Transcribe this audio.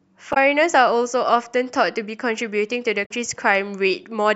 foreigners are also often thought to be contributing to the country's crime rate more